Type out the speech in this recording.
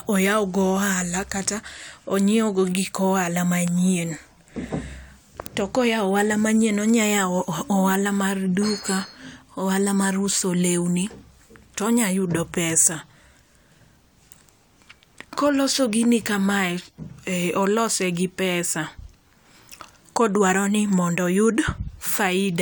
oyaw go ohala kata onyiewgo gik ohala manyien . To koyawo ohala manyien onya yawo ohala mar duka, ohala mar uso lewni tonya yudo pesa . Koloso gini kamae olose gi pesa kodwaro ni mondo oyud faida